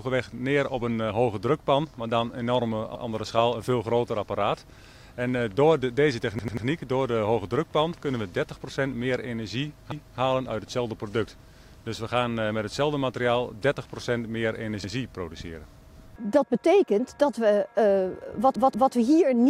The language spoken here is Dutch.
simpelweg neer op een hoge drukpan, maar dan een enorme andere schaal, een veel groter apparaat. En door deze techniek, door de hoge drukpan, kunnen we 30% meer energie halen uit hetzelfde product. Dus we gaan met hetzelfde materiaal 30% meer energie produceren. Dat betekent dat we wat we hier